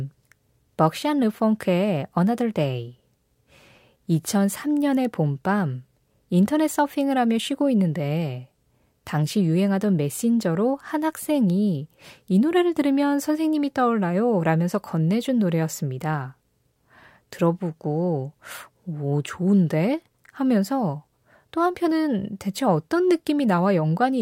벅샨 르펑크의 Another Day 2003년의 봄밤 인터넷 서핑을 하며 쉬고 있는데 당시 유행하던 메신저로 한 학생이 이 노래를 들으면 선생님이 떠올라요 라면서 건네준 노래였습니다. 들어보고 오 좋은데 하면서 또 한편은 대체 어떤 느낌이 나와 연관이